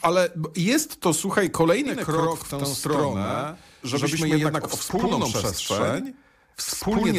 ale jest to, słuchaj, kolejny krok w tę stronę, żebyśmy jednak o wspólną przestrzeń wspólnie